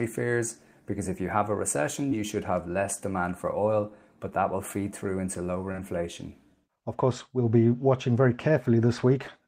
fears, because if you have a recession, you should have less demand for oil, but that will feed through into lower inflation. Of course, we'll be watching very carefully this week.